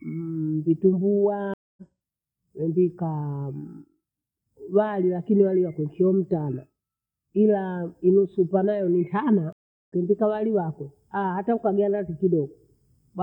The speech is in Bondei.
vitumbua, wembikaa wali lakini wali wakuchemtana. Ilaa ila supa nayo ni tana ukembika wali wakwe aah! hata ukagea nazi kidogo